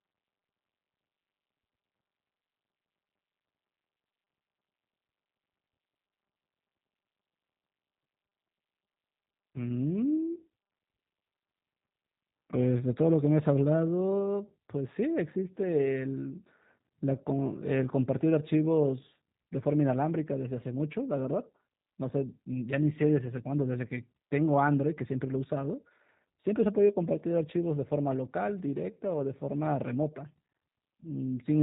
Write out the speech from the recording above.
Mm. Pues de todo lo que me has hablado, pues sí, existe el, la con- el compartir archivos de forma inalámbrica desde hace mucho, la verdad. No sé, mm, ya ni sé desde hace cuándo, desde que tengo Android, que siempre lo he usado, siempre se ha podido compartir archivos de forma local, directa o de forma remota, mm, sin